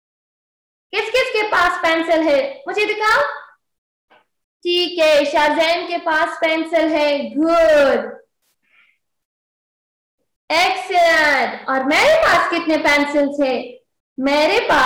किस किस के पास पेंसिल है मुझे दिखाओ ठीक है शाहजैन के पास पेंसिल है गुड एक्सेलेंट और मेरे पास कितने पेंसिल्स है मेरे